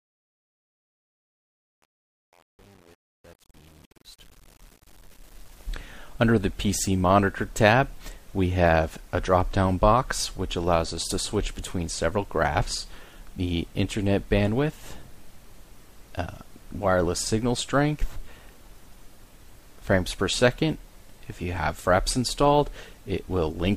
and a quick graph of our bandwidth that's being used. Under the PC Monitor tab we have a drop-down box which allows us to switch between several graphs, the internet bandwidth, uh, wireless signal strength, frames per second, if you have fraps installed, it will link